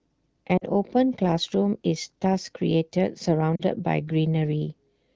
an open classroom is thus created surrounded by greenery